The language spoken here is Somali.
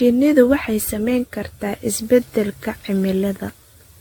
Shinnidu waxay saamayn kartaa isbeddelka cimilada.